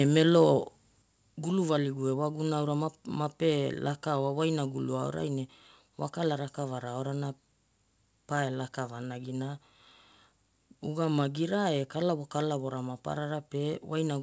Melo guluvaligu ewaguna aura mapelakaoa wainagulu aorai ne wakala rakavara aorana pae laka vanagi na ugamagira e kalavo kalavora maparara pe wainagulu